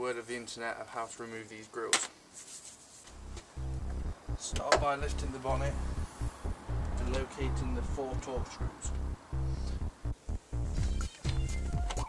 word of the internet of how to remove these grills. Start by lifting the bonnet and locating the four torque screws.